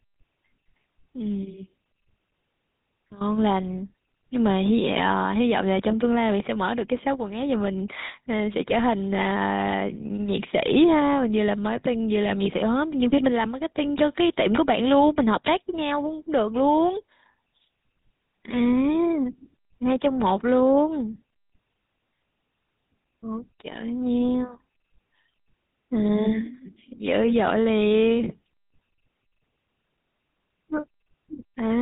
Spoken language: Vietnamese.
ừ ngon lành nhưng mà hy vọng, ờ, hy vọng là trong tương lai mình sẽ mở được cái shop quần áo và mình ờ, sẽ trở thành à, nhiệt sĩ ha mình vừa làm marketing vừa làm nhiệt sĩ hết nhiều khi mình làm marketing cho cái tiệm của bạn luôn mình hợp tác với nhau cũng được luôn à hai trong một luôn hỗ trợ nhau à dữ dội liền à